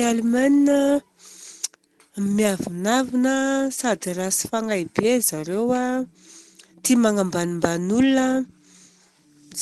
Alemaina a, miavonavona sady ratsy fagnahy be arizareo a, tia magnambanimbany olona.